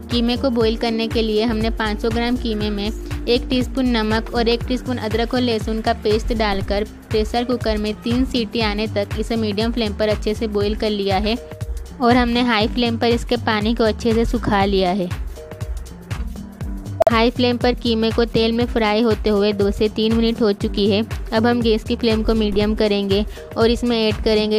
कीमे को बॉईल करने के लिए हमने 500 ग्राम कीमे में एक टीस्पून नमक और एक टीस्पून अदरक और लहसुन का पेस्ट डालकर प्रेशर कुकर में तीन सीटी आने तक इसे मीडियम फ्लेम पर अच्छे से बॉईल कर लिया है और हमने हाई फ्लेम पर इसके पानी को अच्छे से सुखा लिया है हाई फ्लेम पर कीमे को तेल में फ्राई होते हुए दो से तीन मिनट हो चुकी है अब हम गैस की फ्लेम को मीडियम करेंगे और इसमें ऐड करेंगे